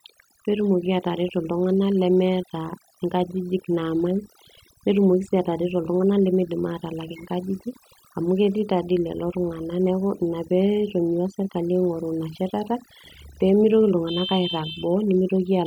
Peetumoki atereto ltunganak lemeeta nkajijik naamany, netumoki sii atareto ltunganak lemeidim atalak inkajijik amu ketii nadii lolo tunganak neaku ina peetayiua serkali niteru inashetata pemeitoki ltunganak airag boo nemeitoki